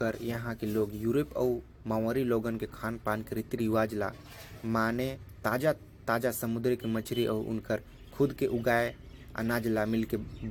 यहा के लोग मन यूरोप अउ। मवारी मन के खान-पान के रीतिरिवाज मानथे। मछली अउ एमन के अनाज मन ल मिला के